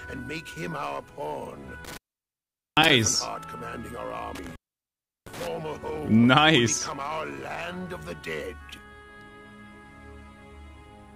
and make him our pawn. nice. commanding our armies, former home nice. become our land of the dead.